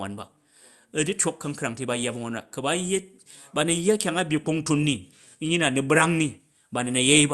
wan bam ku ba yet, ba mu yya kyong a byyi kpung tun ni nyyi na nu̱ brang ni, ba ni na̱ yei